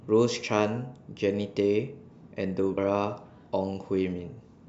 Rose Chan Jannie Tay and Deborah Ong Hui Min